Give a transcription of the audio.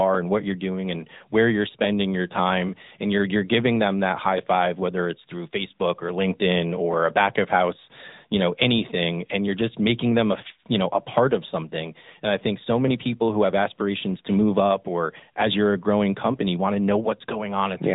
are and what you're doing and where you're spending your time. And you're you're giving them that high five, whether it's through Facebook or LinkedIn or a back of house, you know, anything. And you're just making them a you know a part of something. And I think so many people who have aspirations to move up or as you're a growing company want to know what's going on at the yeah.